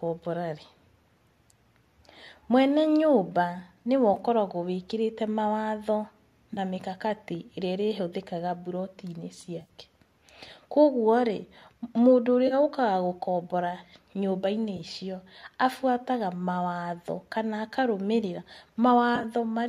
gũkombora-rĩ, mwene nyũmba nĩ we ũkoragwo wĩkĩrĩte mawatho na mikakati ĩrĩa ĩrĩhũthĩkaga mburoti-inĩ ciake. Kogwo rĩ, mũndũ ũrĩa ũkaga gũkombora nyũmba-inĩ icio, abuataga mawatho kana akarũmĩrĩra mawatho marĩa